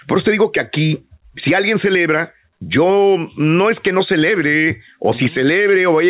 Por eso te digo que aquí, si alguien celebra, yo no es que no celebre, o si celebre, o vaya